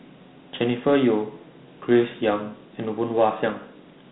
Jennifer Yeo Grace Young and Woon Wah Siang